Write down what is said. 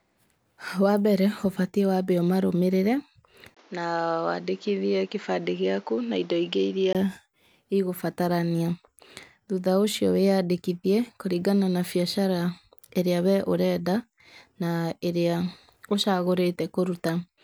Wambere ũbatie wambe ũmarũmĩrĩre, na wandĩkithie gĩbandi na indo ingĩ iria igũbatarania, thutha ũcio wĩyandĩkithie kũringana na biacara ĩrĩa we ũrenda, na ĩrĩa ũcagũrĩte kũruta,